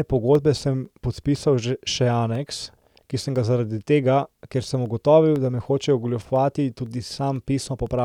pogodbe sem podpisal še aneks, ki sem ga zaradi tega, ker sem ugotovil, da me hočejo ogoljufati, tudi sam pisno